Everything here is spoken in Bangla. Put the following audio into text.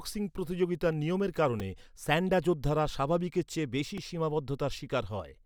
বক্সিং প্রতিযোগিতার নিয়মের কারণে, স্যান্ডা যোদ্ধারা স্বাভাবিকের চেয়ে বেশি সীমাবদ্ধতার শিকার হয়।